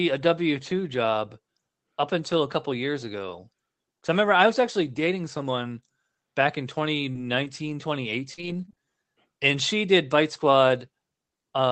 a W two job up until a couple years ago. Because I remember I was actually dating someone back in 2019, 2018, and she did Bite Squad